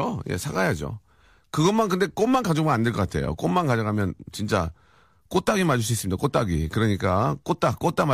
예, 사가야죠. 그것만 근데 꽃만 가져오면 안 될 것 같아요. 꽃만 가져가면 진짜 꽃다귀 맞을 수 있습니다. 꽃다귀. 그러니까 꽃다, 꽃다 맞을